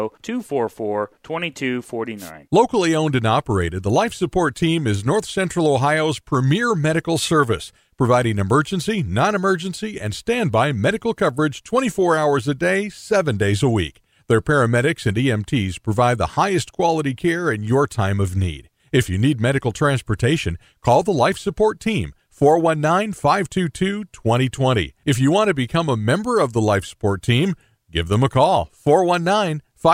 244 2249. Locally owned and operated, the Life Support Team is North Central Ohio's premier medical service, providing emergency, non emergency, and standby medical coverage 24 hours a day, seven days a week. Their paramedics and EMTs provide the highest quality care in your time of need. If you need medical transportation, call the Life Support Team 419 522 2020. If you want to become a member of the Life Support Team, give them a call 419